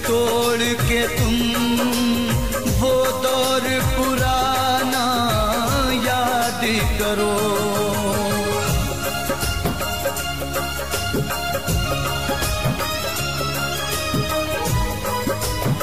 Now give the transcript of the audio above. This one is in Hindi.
करो